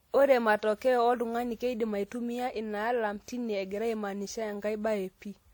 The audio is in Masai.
Ore matokeyo oltungani keidim aitumiya ina alam tine egira aimanisha enkae bae pii.